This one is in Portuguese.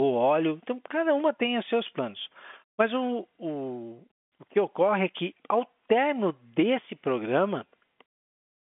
o óleo. Então, cada uma tem os seus planos. Mas o, o, o que ocorre é que, ao término desse programa,